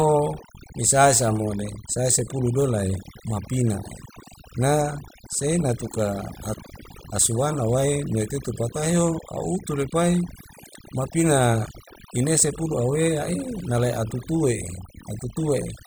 ho mesai sa mo le sae sepulu dola i mapina'e na sei natuka at asuana wai metetu patai o a'utu lepai mapina inese pulu awea ae nalae atutuwe'i atutuwe'e